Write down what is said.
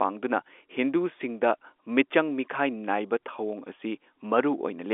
ꯄꯥꯡꯗꯨꯅ ꯍꯤꯟꯗꯨꯁꯤꯡꯗ ꯃꯤꯆꯪ ꯃꯤꯈꯥꯏ ꯅꯥꯏꯕ ꯊꯧꯋꯣꯡ ꯑꯁꯤ ꯃꯔꯨꯑꯣꯏꯅ